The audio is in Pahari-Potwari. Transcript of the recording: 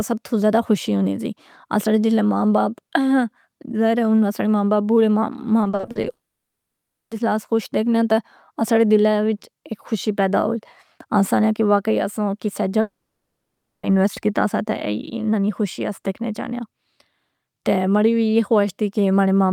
سب تھو زیادہ خوشی ہونی زی۔ اساڑے جسلے ماں باپ ظاہر ہے ہن اساڑے ماں باپ بوڑھے ماں باپ زے۔ جسلے اس خوش دیکھنیاں تہ اساڑے دلہ وچ ایک خوشی پیدا ہول۔ اساں اہنیاں کہ واقعی اساں کسے جگہ انویسٹ کیتا سا تہ ایناں نی خوشی اس دیکھنے چاہنیاں۔ تہ ماڑی وی ائے خواہش دی کہ ماڑے ماں